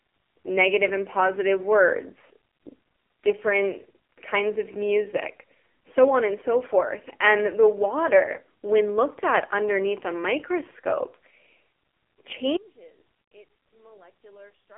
negative and positive words, different kinds of music, so on and so forth. And the water, when looked at underneath a microscope, changes